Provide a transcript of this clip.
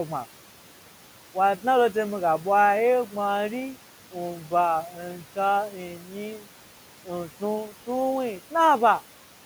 gbma wa dna lo demi ga ɓwae, ye gbmari mba, ncha nnyi ntnu tnuwni tna ba'o